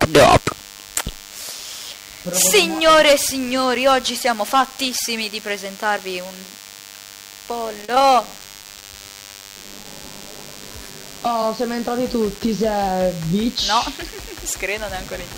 up. Signore e signori, oggi siamo fattissimi di presentarvi un pollo. Oh, siamo entrati tutti, se bitch. No, Scree non è ancora